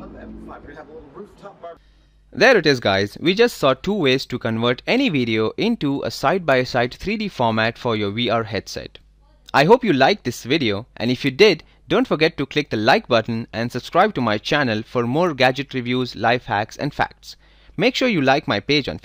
There it is guys, we just saw two ways to convert any video into a side-by-side -side 3D format for your VR headset. I hope you liked this video and if you did, don't forget to click the like button and subscribe to my channel for more gadget reviews, life hacks and facts. Make sure you like my page on